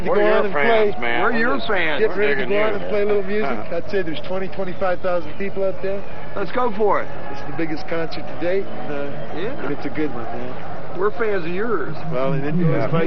to go on and fans, play. Man. We're your fans. Getting ready to go on and play a little music. Uh-huh. I'd say there's 20, 25,000 people out there. Let's go for it. It's the biggest concert to date. And, uh, yeah. And it's a good one, man. We're fans of yours. Well, it yeah.